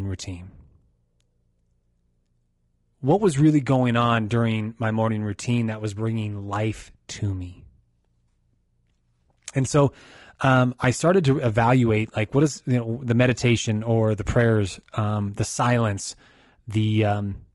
routine? What was really going on during my morning routine that was bringing life to me? And so um, I started to evaluate like what is you know the meditation or the prayers, um, the silence, the um,